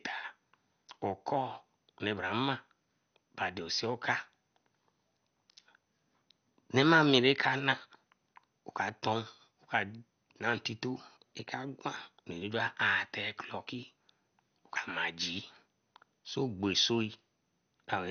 Okor nee bra mar, bado si okar, remain mi ra ka nah aton, ra ka na intito, kagwan oka arh ote-clocki oka maiji sobesei ra